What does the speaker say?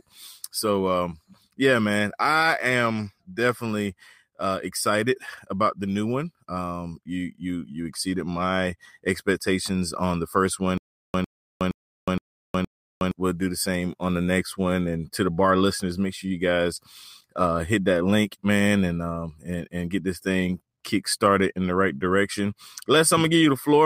So um yeah, man. I am definitely uh, excited about the new one. Um, you you you exceeded my expectations on the first one, We'll do the same on the next one. And to the bar listeners, make sure you guys uh, hit that link, man, and um, and and get this thing kick started in the right direction. Les, I'm gonna give you the floor,